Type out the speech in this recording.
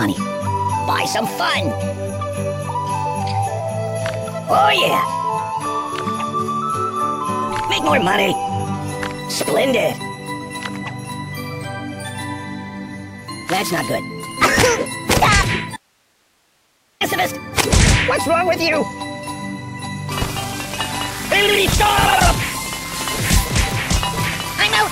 money. Buy some fun. Oh yeah. Make more money. Splendid. That's not good. pacifist. What's wrong with you? I'm out,